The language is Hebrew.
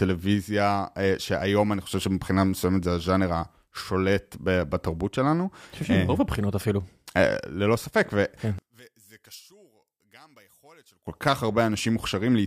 בטלוויזיה, אה, שהיום אני חושב שמבחינה מסוימת זה הז'אנר השולט בתרבות שלנו. אני חושב שברוב אה, לא הבחינות אפילו. אה, ללא ספק, ו- כן. וזה קשור גם ביכולת של כל כך הרבה אנשים מוכשרים